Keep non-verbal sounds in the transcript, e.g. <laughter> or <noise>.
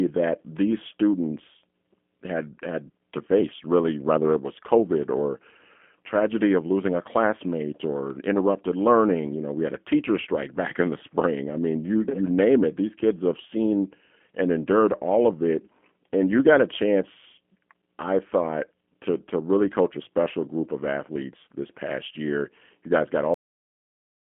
that these students had had to face. Really, whether it was COVID or tragedy of losing a classmate or interrupted learning. You know, we had a teacher strike <laughs> back in the spring. I mean, you you name it. These kids have seen and endured all of it, and you got a chance. I thought to, to really coach a special group of athletes this past year. You guys got all championship